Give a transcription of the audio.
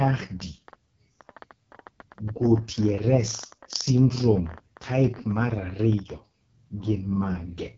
Aicardi Goutieres syndrome type 2 gin mage?